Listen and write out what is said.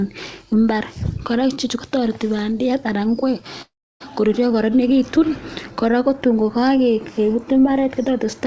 imbaar, kora, ichechu kotoreti anyun bandek anan ingwek koruryo kokararanitun, kora, ko tuun kokakepuut imbaaret, ko tokotesetai